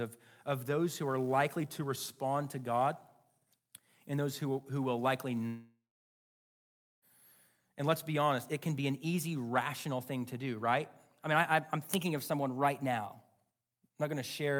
of, of those who are likely to respond to God and those who, who will likely not And let's be honest, it can be an easy, rational thing to do, right? I mean, I, am thinking of someone right now. I'm not going to share